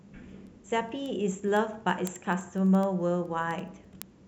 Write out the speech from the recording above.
Zappy is loved by its customer worldwide